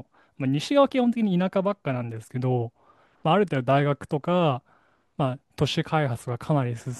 まあ、西側は基本的に田舎ばっかなんですけど、まあ、ある程度大学とか、まあ、都市開発がかなり進